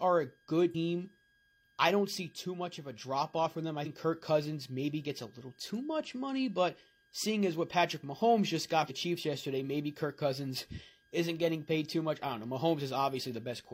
are a good team. I don't see too much of a drop off from them. I think Kirk Cousins maybe gets a little too much money, but seeing as what Patrick Mahomes just got Chiefs yesterday, maybe Kirk Cousins isn't getting paid too much. I don't know. Mahomes is obviously the best